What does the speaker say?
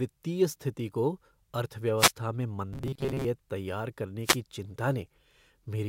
वित्तीय स्थिति को अर्थव्यवस्था में मंदी के लिए तैयार करने की चिंता ने मेरी